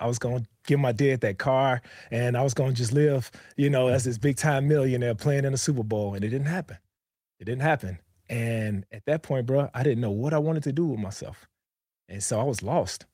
I was gonna give my dad that car. And I was gonna just live, you know, as this big time millionaire playing in the Super Bowl. And it didn't happen. It didn't happen. And at that point, bro, I didn't know what I wanted to do with myself. And so I was lost,